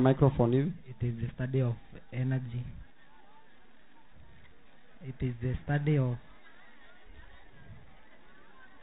microphone hivi it is the study of energy it is the study of